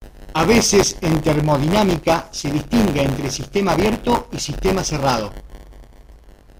A veces en termodinámica se distingue entre sistema abierto y sistema cerrado.